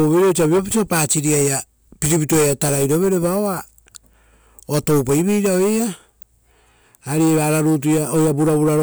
riakora oupai, osa viapau oisio pitupituaia taraipa vao oa riakova toupaivoi. Evara rutu vuravura